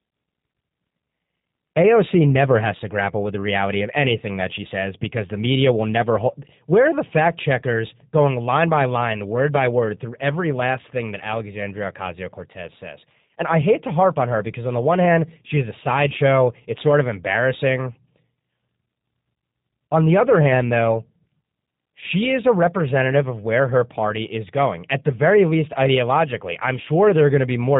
AOC never has to grapple with the reality of anything that she says because the media will never hold. Where are the fact checkers going line by line, word by word, through every last thing that Alexandria Ocasio Cortez says? And I hate to harp on her because, on the one hand, she is a sideshow. It's sort of embarrassing. On the other hand, though, she is a representative of where her party is going, at the very least ideologically. I'm sure there are going to be more